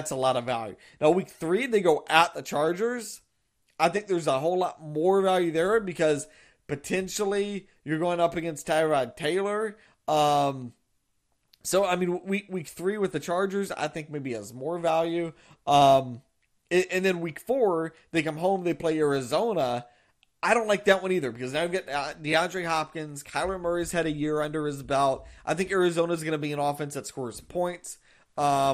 a lot of value. Now, week three, they go at the Chargers. I think there's a whole lot more value there because potentially you're going up against Tyrod Taylor. Um, so I mean, week week three with the Chargers, I think maybe has more value. Um, and, and then week four, they come home, they play Arizona. I don't like that one either because now we've got uh, DeAndre Hopkins, Kyler Murray's had a year under his belt. I think Arizona's going to be an offense that scores points. Um,